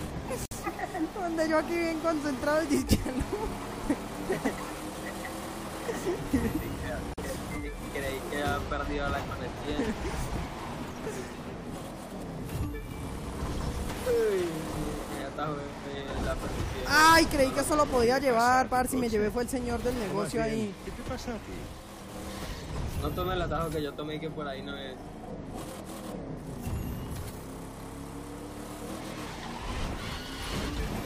Conde, yo aquí bien concentrado y dije no. Creí que había perdido la conexión. Eh, eh, Ay, creí que eso lo podía llevar, par. Si me llevé fue el señor del negocio ahí. ¿Qué te pasa No tome el atajo que yo tomé que por ahí no es.